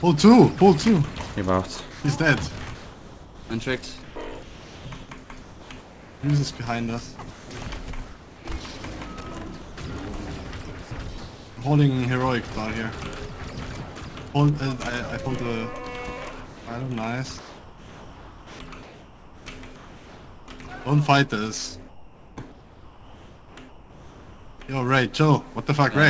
Pull two! Pull two! He buffed. He's dead. And tricked. Who's is behind us? Holding heroic down here pulled, uh, I, I pulled the item, nice. Don't fight this. Yo, Rey, chill. What the fuck, Rey?